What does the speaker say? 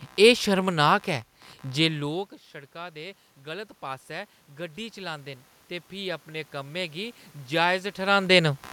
एह् शर्मनाक ऐ जे लोक सड़का दे गलत पास्सै गड्डी चलांदे न ते फ्ही अपने कम्में गी जायज ठर्‌हांदे न।